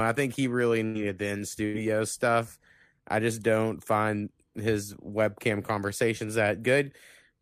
I think he really needed the in studio stuff. I just don't find his webcam conversations that good.